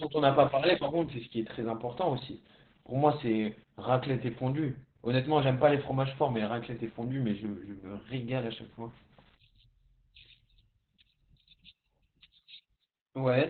dont on n'a pas parlé, par contre, c'est ce qui est très important aussi. Pour moi, c'est raclette et fondue. Honnêtement, j'aime pas les fromages forts, mais raclette et fondue, mais je, je me régale à chaque fois. Ouais.